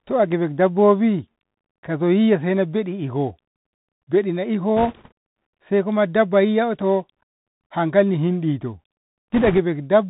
To a gibeb dabbobi kazoyiyye sai ɓaɗiko iko, ɓeɗina iko saiko moyi dabbayi yato hankalni hindito kita gibeb